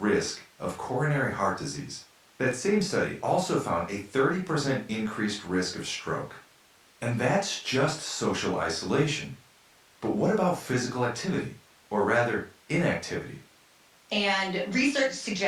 risk of coronary heart disease. That same study also found a 30% increased risk of stroke. And that's just social isolation. But what about physical activity, or rather, inactivity? And research suggests